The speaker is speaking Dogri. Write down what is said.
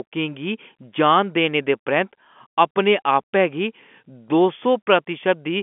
लोकें गी जान देने दे परैंत्त अपने आपै गी दो सौ प्रतिशत दी